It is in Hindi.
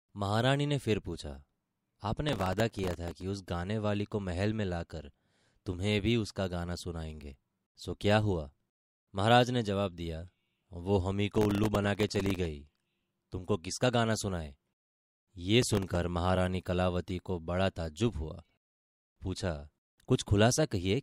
महारानी ने फिर पूछा आपने वादा किया था कि उस गाने वाली को महल में लाकर तुम्हें भी उसका गाना सुनाएंगे सो क्या हुआ महाराज ने जवाब दिया वो हमी को उल्लू बना के चली गई तुमको किसका गाना सुनाए ये सुनकर महारानी कलावती को बड़ा ताज्जुब हुआ पूछा कुछ खुलासा कहिए